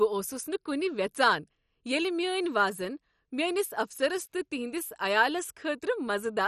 بہٕ اوسس نہٕ کنہِ وٮ۪ژان ییٚلہ میٛٲنۍ وازن میٛٲنس افسرس تہٕ تٔہنٛدس عیالس خٲطرٕ مزٕدار